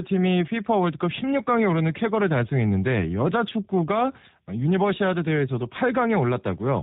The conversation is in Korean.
대표팀이 피파 월드컵 16강에 오르는 쾌거를 달성했는데 여자 축구가 유니버시아드 대회에서도 8강에 올랐다고요?